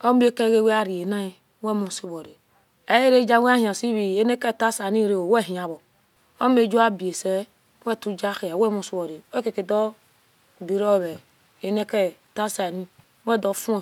omekegnwe hireni wemusivora earavegn wehihisiv tasirniro wehiro omebo buse wetogahua wemusivora wekekedu bro vonikitasini